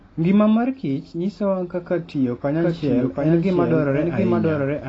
Ngima mar kich nyisowa kaka tiyo kanyachiel en gima dwarore ahinya.